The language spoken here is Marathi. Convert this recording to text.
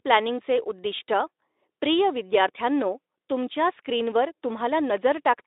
प्लॅनिंगचे उद्दीष्टः प्रिय विद्यार्थ्यांनो तुमच्या स्क्रीनवर तुम्हाला नजर टाकता